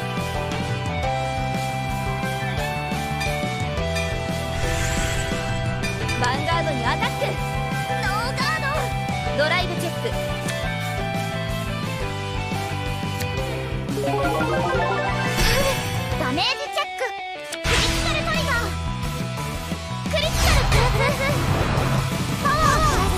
ドライブチェック